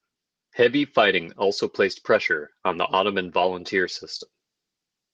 Heavy fighting also placed pressure on the Ottoman volunteer system.